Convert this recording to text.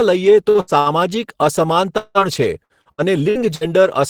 લઈએ તો સામાજિક અસમાનતા પણ છે અને લિંગ જૅન્ડર